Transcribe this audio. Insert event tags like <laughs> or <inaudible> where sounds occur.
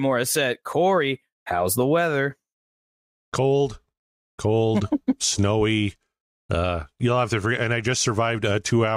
Morissette. Corey, how's the weather? Cold, cold, <laughs> snowy. Uh, you'll have to forget. And I just survived a two-hour